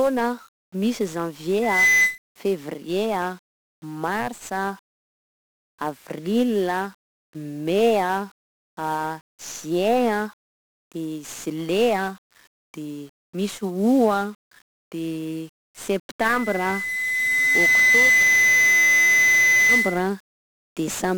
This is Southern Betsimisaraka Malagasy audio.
taona a: misy janvier a, fevrier a, marsa a, avril a, mey a, juin a, de julet a, de misy aout a, de septambra, oktobra, novambra, desambra.